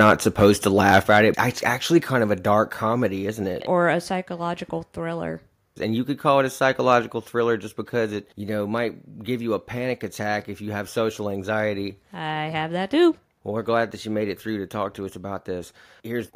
not supposed to laugh at it. It's actually kind of a dark comedy, isn't it? Or a psychological thriller and you could call it a psychological thriller just because it, you know, might give you a panic attack if you have social anxiety. I have that too. Well, we're glad that you made it through to talk to us about this. Here's